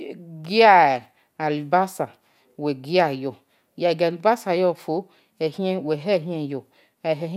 ki gia-ali ba sayo uwe gha gia libaso yo fo uwe hen-ehien ya, uwe